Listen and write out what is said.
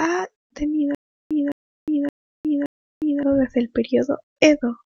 ha tenido ganado desde el Periodo Edo.